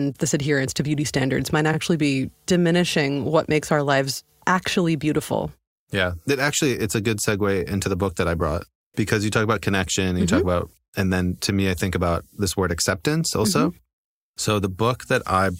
this adherence to beauty standards might actually be diminishing what makes our lives actually beautiful. Yeah. That actually it's a good segue into the book that I brought because you talk about connection you mm-hmm. talk about and then to me I think about this word acceptance also. Mm-hmm. So the book that I